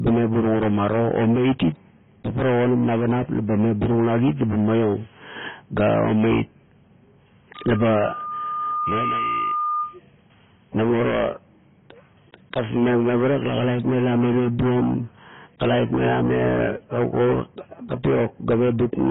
maor, omeit it paparak onim navanap meba meburung na kit ga ba maiom ga omit la ba maionang la namo tafameng me prak la kalit mela me pubuom, kalait mela ma kaukau, tapiok ga pebup